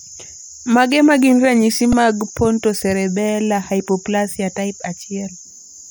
Mage magin ranyisi mag Pontocerebellar hypoplasia type 1?